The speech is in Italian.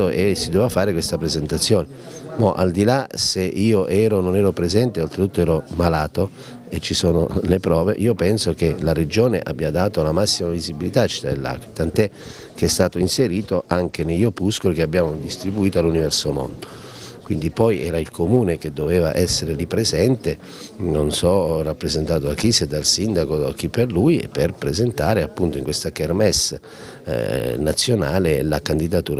e si doveva fare questa presentazione. Mo, al di là se io ero o non ero presente, oltretutto ero malato e ci sono le prove, io penso che la Regione abbia dato la massima visibilità a Città del Lago, tant'è che è stato inserito anche negli opuscoli che abbiamo distribuito all'Universo Mondo quindi poi era il comune che doveva essere lì presente, non so rappresentato da chi, se dal sindaco o da chi per lui, per presentare appunto in questa kermesse eh, nazionale la candidatura